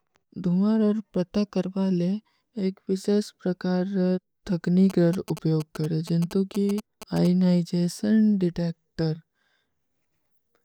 ଦୁମାର ଔର ପ୍ରତା କରବାଲେ ଏକ ଵିଶଯସ ପ୍ରକାର ଠକନୀଗର ଉପ୍ଯୋଗ କରେଂ ଜିନ୍ତୋ କୀ ଆଯନାଈଜେଶନ ଡିଟେକ୍ଟର